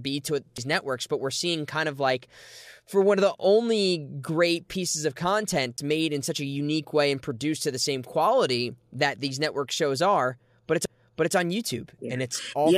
be to, these networks but we're seeing kind of like for one of the only great pieces of content made in such a unique way and produced to the same quality that these network shows are but it's on youtube yeah. and it's all